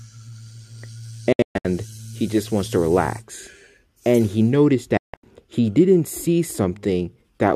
And he just wants to relax. And he noticed that he didn't see something that